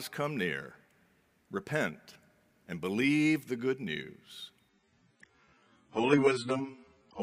come near. Repent and believe the good news. Holy wisdom,